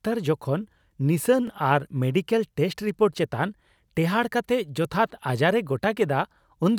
ᱡᱚᱠᱷᱚᱱ ᱱᱤᱥᱟᱹᱱ ᱟᱨ ᱢᱮᱰᱤᱠᱮᱞ ᱴᱮᱥᱴ ᱨᱤᱯᱳᱨᱴ ᱪᱮᱛᱟᱱ ᱴᱮᱦᱟᱸᱴ ᱠᱟᱛᱮ ᱡᱚᱛᱷᱟᱛ ᱟᱡᱟᱨ ᱮ ᱜᱚᱴᱟ ᱠᱮᱫᱟ ᱩᱱᱫᱚ